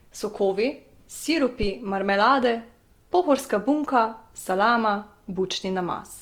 Sokovi, sirupi, marmelade, pohorska bunka, salama, bučni namaz ...